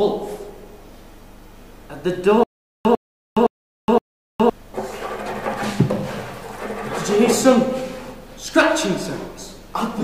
wolf at the door. Did you hear some scratching sounds? At the